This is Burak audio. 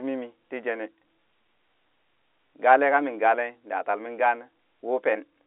tumi mii ti jenee, galee kamin galee ɗaa tal min ga woopen